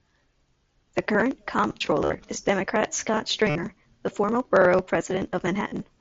The current comptroller is Democrat Scott Stringer, the former Borough President of Manhattan.